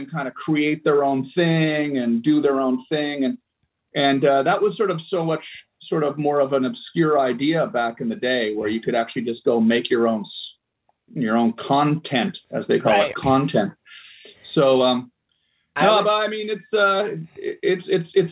and kind of create their own thing and do their own thing and and uh, that was sort of so much sort of more of an obscure idea back in the day where you could actually just go make your own your own content, as they call right. it, content. So, um, I no, would, but I mean, it's uh, it's it's it's